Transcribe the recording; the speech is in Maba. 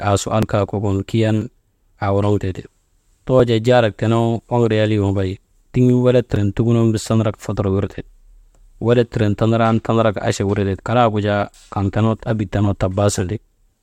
aasu alka kokon Kiyan, aaworoŋtee ti, too jaa jaarak tenegu waŋ riyalii wambay, tiŋin welet siŋen tukunun bes tanaraka fotor wirtee ti, welet tiŋen tanaraka tanaran acha wiretee ti, kalaagu jaa kaŋ tenegu ebit tenegu tabaasandi,